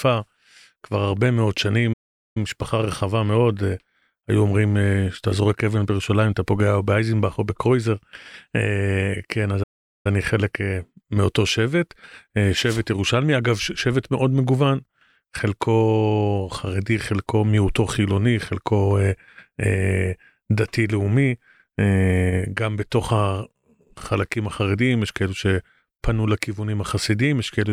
כבר הרבה מאוד שנים, משפחה רחבה מאוד. אה, היו אומרים אה, שאתה זורק אבן בירושלים אתה פוגע או באייזנבך או בקרויזר. אה, כן אז אני חלק מאותו שבט שבט ירושלמי אגב שבט מאוד מגוון חלקו חרדי חלקו מיעוטו חילוני חלקו דתי לאומי גם בתוך החלקים החרדיים יש כאלו שפנו לכיוונים החסידיים יש כאלו